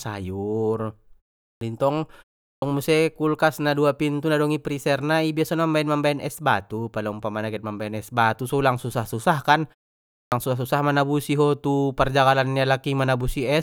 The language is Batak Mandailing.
sayur oni ntong adong kulkas na dua pintu na dong i freezer na i biasona baen mambaen es batu pala umpamana get mambaen es batu so ulang susah susah kan so ulang susah susah ho manabusi tu parjagalan ni alak i manabusi es